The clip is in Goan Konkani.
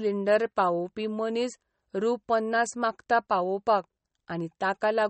सिलिंडर पावोवपी मनीस रु. पन्नास मागता पावोवपाक आनी ताका